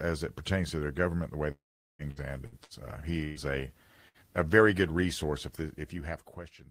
as, it pertains to their government, the way things, and it's uh, he is a a very good resource if the, if you have questions about